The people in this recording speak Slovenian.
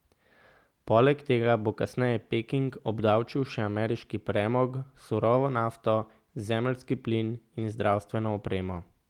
Poleg tega bo kasneje Peking obdavčil še ameriški premog, surovo nafto, zemeljski plin in zdravstveno opremo.